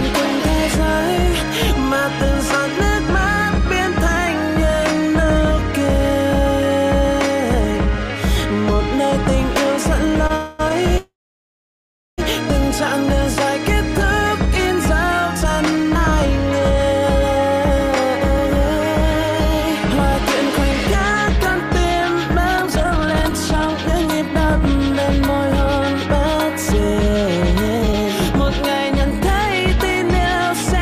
mà